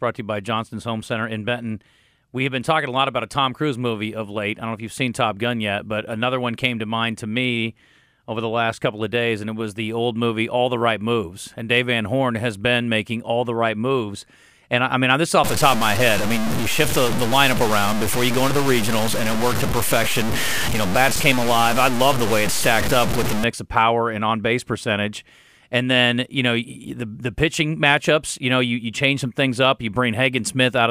brought to you by Johnston's Home Center in Benton. We have been talking a lot about a Tom Cruise movie of late. I don't know if you've seen Top Gun yet, but another one came to mind to me over the last couple of days, and it was the old movie All the Right Moves. And Dave Van Horn has been making all the right moves. And I, I mean, this is off the top of my head. I mean, you shift the, the lineup around before you go into the regionals, and it worked to perfection. You know, bats came alive. I love the way it's stacked up with the mix of power and on base percentage. And then, you know, the the pitching matchups, you know, you, you change some things up. You bring Hagen Smith out